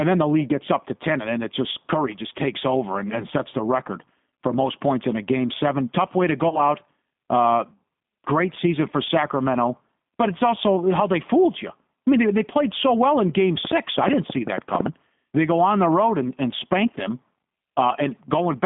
And then the lead gets up to 10, and then it just Curry just takes over and, and sets the record for most points in a game seven. Tough way to go out. Uh, great season for Sacramento, but it's also how they fooled you. I mean, they, they played so well in game six. I didn't see that coming. They go on the road and, and spank them uh, and going